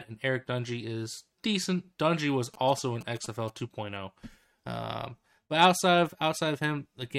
and Eric Dungey is decent. Dungey was also in XFL 2.0. Um, but outside of outside of him, again,